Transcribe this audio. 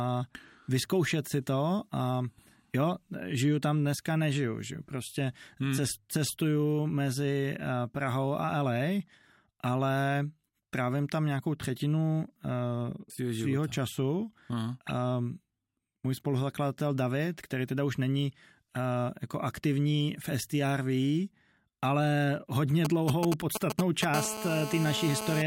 vyzkoušet si to a Jo, žiju tam dneska, nežiju. Žiju. Prostě hmm. cestuju mezi eh, Prahou a LA, ale trávím tam nějakou třetinu uh, eh, svého, času. Uh-huh. Um, můj spoluzakladatel David, který teda už není uh, jako aktivní v STRV, ale hodně dlouhou podstatnou část eh, té naší historie